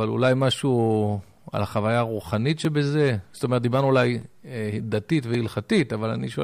אולי משהו על החוויה הרוחנית שבזה? זאת אומרת, דיברנו אולי אה, דתית והלכתית, אבל אני שואל